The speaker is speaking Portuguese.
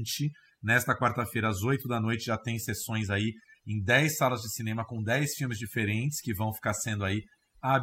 20. Nesta quarta-feira, às 8 da noite, já tem sessões aí em 10 salas de cinema com 10 filmes diferentes que vão ficar sendo aí a